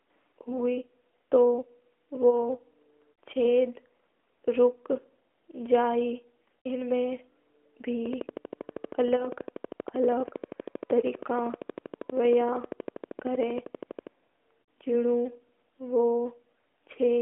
देवा हा। ऐना अलावा बे अलग-अलग चढ़ हवा जका एन आपा ठीक